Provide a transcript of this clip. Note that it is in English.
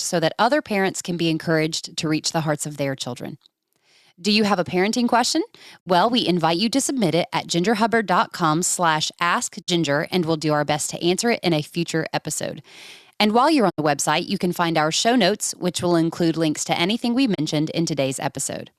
so that other parents can be encouraged to reach the hearts of their children. Do you have a parenting question? Well, we invite you to submit it at gingerhubbard.com slash askginger, and we'll do our best to answer it in a future episode. And while you're on the website, you can find our show notes, which will include links to anything we mentioned in today's episode.